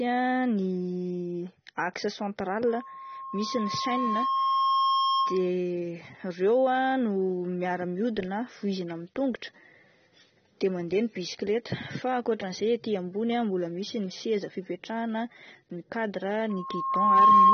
ah ny axe centrale, misy ny chaine de ireo ah no miara-mihidina vohizina amin'ny tongotra de mandeha ny bisikileta fa akotran'izay ety ambony mbola misy ny seza fipetrahana, ny cadre ny gidon ary ny